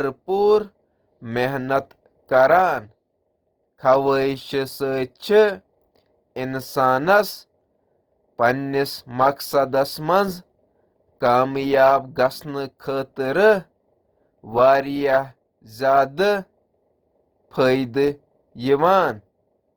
کٔرِو تِمَن پ